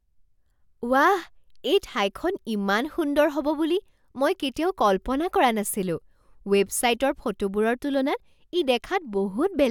ৱাহ! এই ঠাইখন ইমান সুন্দৰ হ'ব বুলি মই কেতিয়াও কল্পনা কৰা নাছিলো। ৱেবছাইটৰ ফটোবোৰৰ তুলনাত ই দেখাত বহুত